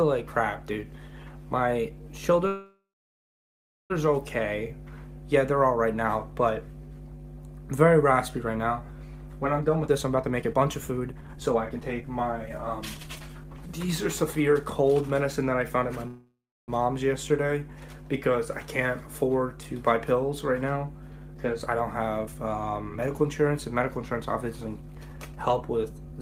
like crap, dude. My shoulders are okay. Yeah, they're all right now, but very raspy right now. When I'm done with this, I'm about to make a bunch of food so I can take my um, these are severe cold medicine that I found at my mom's yesterday because I can't afford to buy pills right now because I don't have um, medical insurance and medical insurance obviously doesn't help with